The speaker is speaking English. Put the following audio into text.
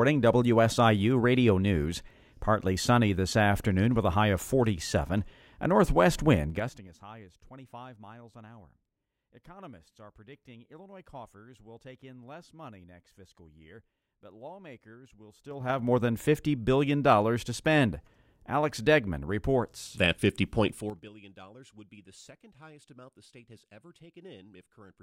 WSIU Radio News. Partly sunny this afternoon with a high of 47, a northwest wind gusting as high as 25 miles an hour. Economists are predicting Illinois coffers will take in less money next fiscal year, but lawmakers will still have more than $50 billion to spend. Alex Degman reports. That $50.4 billion would be the second highest amount the state has ever taken in if current